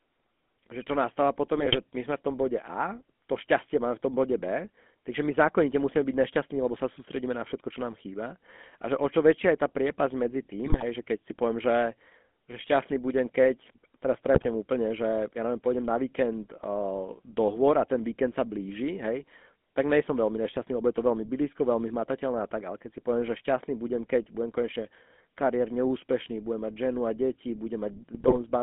že čo nastáva potom je, že my sme v tom bode A, to šťastie máme v tom bode B, takže my zákonite musíme byť nešťastní, lebo sa sústredíme na všetko, čo nám chýba. A že o čo väčšia je tá priepasť medzi tým, hej, že keď si poviem, že, že šťastný budem, keď teraz trepnem úplne, že ja neviem, pôjdem na víkend uh, do hôr a ten víkend sa blíži, hej, tak nie som veľmi nešťastný, lebo je to veľmi blízko, veľmi hmatateľné a tak, ale keď si poviem, že šťastný budem, keď budem konečne kariérne úspešný, budem mať ženu a deti, budem mať dom s